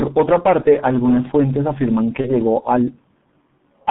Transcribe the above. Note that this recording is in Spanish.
Por otra parte, algunas fuentes afirman que llegó al